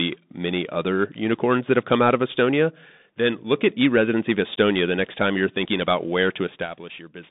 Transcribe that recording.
the many other unicorns that have come out of Estonia, then look at e-residency of Estonia the next time you're thinking about where to establish your